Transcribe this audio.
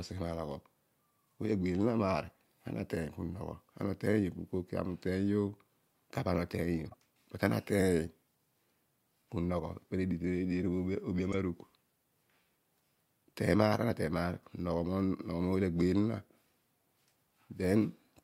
Asa nanogho. oiy agbeel zina maar ana ateiy pa nogho. ana oteiyio pu kol ami uteiyio. Ana ateiy pu nogho ne deernon oobi amarugh. Teiy maar ana teiy maar. nogho moiy la gbeel zina then